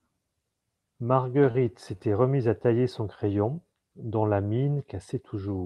Marguerite s'était remise à tailler son crayon, dont la mine cassait toujours.